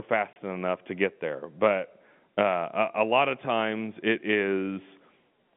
fasting enough to get there. But uh, a, a, lot of times it is,